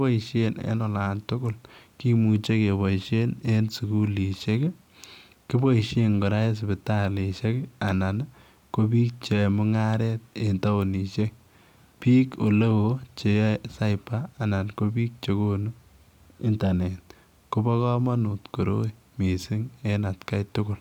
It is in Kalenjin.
kebaisheen en olaan tugul, kimuchei kebaisheen eng sugulisheek, kibaisheen kora en sipitalishek anan ko biik che yae mungaret en townishek ko biik ole wooh che yae [cyber] anan ko biik che konuu [internet] kobaa kamanuut koroi mising en at gai tugul.